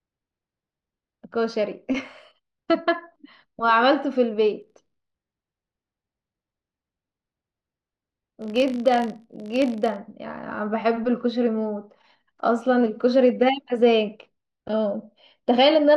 كشري وعملته في البيت جدا جدا يعني انا بحب الكشري موت اصلا الكشري ده مزاج اه تخيل ان انا